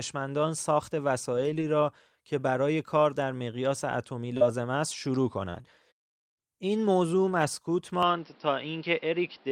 دانشمندان ساخت وسایلی را که برای کار در مقیاس اتمی لازم است شروع کنند این موضوع مسکوت ماند تا اینکه اریک